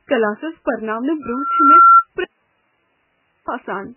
Classes پرناونہٕ برٛۄنٛہہ چھےٚ مےٚ پرٛٮ۪تھ آسان۔